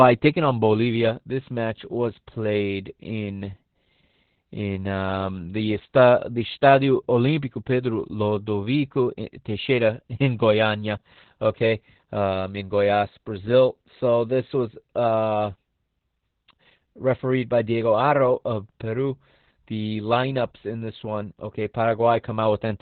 taking on Bolivia. This match was played in in um, the, esta, the Estadio Olímpico Pedro Ludovico eh, Teixeira in Goiânia, okay, um, in Goiás, Brazil. So this was uh, refereed by Diego Haro of Peru. The lineups in this one, okay, Paraguay come out with Antony